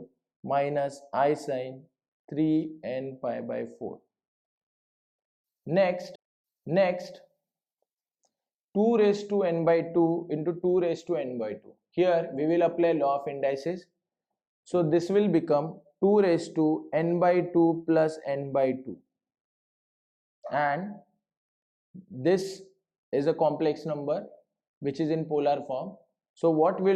minus i sine 3n pi by 4. Next 2 raised to n by 2 into 2 raised to n by 2. Here we will apply law of indices. So this will become 2 raised to n by 2 plus n by 2 and this is a complex number which is in polar form. So what we'll